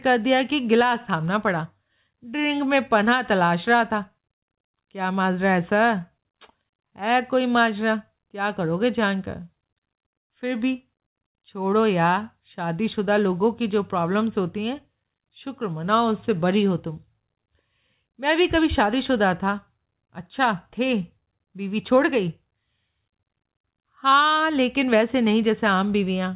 कर दिया कि गिलास थामना पड़ा ड्रिंक में पन्हा तलाश रहा था क्या माजरा है सर है कोई माजरा क्या करोगे जानकर फिर भी छोड़ो या शादीशुदा लोगों की जो प्रॉब्लम्स होती हैं शुक्र मनाओ उससे बरी हो तुम मैं भी कभी शादीशुदा था अच्छा थे बीवी छोड़ गई हाँ लेकिन वैसे नहीं जैसे आम बीवियाँ